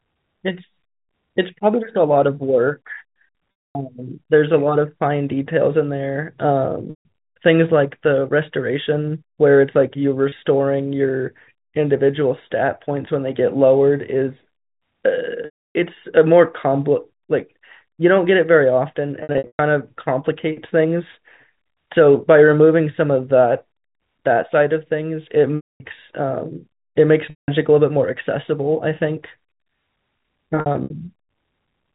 it's it's probably just a lot of work. Um, there's a lot of fine details in there. Um, things like the restoration, where it's like you restoring your individual stat points when they get lowered, is uh, it's a more complex like you don't get it very often, and it kind of complicates things. So by removing some of that that side of things, it makes um it makes magic a little bit more accessible, I think. Um